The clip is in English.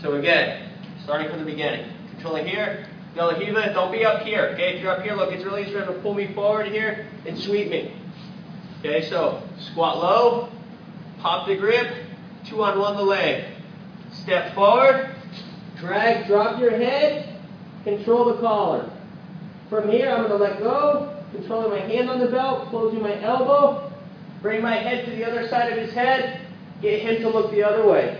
So again, starting from the beginning. Controller here. Nalahiva, don't be up here. Okay, if you're up here, look, it's really easy to pull me forward here and sweep me. Okay, so squat low, pop the grip, two on one the leg. Step forward, drag, drop your head, control the collar. From here, I'm going to let go, controlling my hand on the belt, closing my elbow, bring my head to the other side of his head, Get him to look the other way.